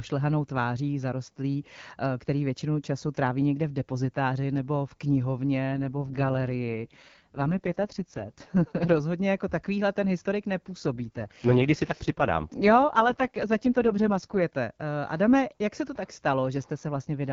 ošlehanou tváří, zarostlý, eh, který většinu času tráví někde v depozitáři nebo v knihovně nebo v galerii. Vám je 35. Rozhodně jako takovýhle ten historik nepůsobíte. No někdy si tak připadám. Jo, ale tak zatím to dobře maskujete. Eh, Adame, jak se to tak stalo, že jste se vlastně vydal